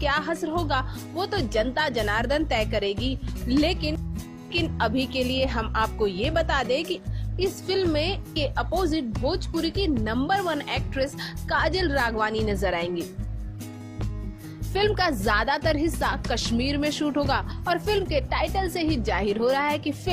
क्या हसर होगा वो तो जनता जनार्दन तय करेगी लेकिन लेकिन अभी के लिए हम आपको ये बता दें कि इस फिल्म में इनके अपोजिट भोजपुरी की number one actress Kajal Raghwani नजर आएंगी फिल्म का ज्यादातर हिस्सा कश्मीर में शूट होगा और फिल्म के टाइटल से ही जाहिर हो रहा है कि फिल्म